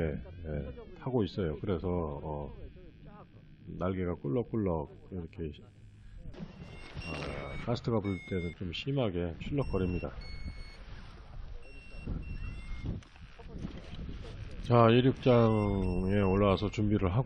예, 타고 있어요. 그래서 어, 날개가 꿀럭꿀럭 이렇게 아, 가스트가 불 때는 좀 심하게 출렁거립니다 자, 1육장에 올라와서 준비를 하고